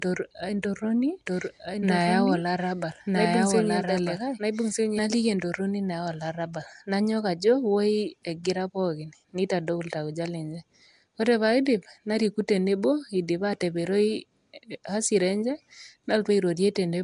entoroni nayau olarabal. Naibung' sininye elde likai, naliki entoroni nayau olarabal. Nanyok ajo woi egira pookin, neitadou iltauja lenye, ore pee aidip nariku tenebo eidipa ataperoi [hasira] enye nalotu airorie tenebo